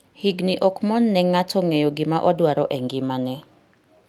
Higni okmon ne nga'to ng'eyo gimaodwaro e ngimane.